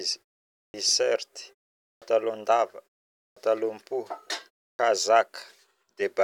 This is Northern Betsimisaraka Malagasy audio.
tiserty, patalôndava, patalôpohy, kazaka,